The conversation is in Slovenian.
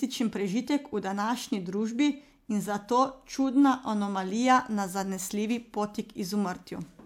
prežitek v današnji družbi in zato čudna anomalija na zanesljivi poti k izumrtju.